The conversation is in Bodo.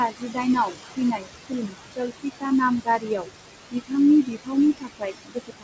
बाजिदाइनआव फैनाय फिल्म चलती का नाम गाड़ीआव बिथांनि बिफावनि थाखाय गोसोखांनाय